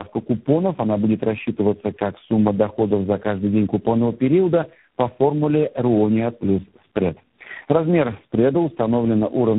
ставка купонов. Она будет рассчитываться как сумма доходов за каждый день купонного периода по формуле Руония плюс спред. Размер спреда установлен на уровне